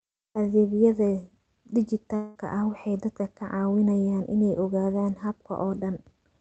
Adeegyada dijitaalka ah waxay dadka ka caawiyaan inay ogaadaan habka oo dhan.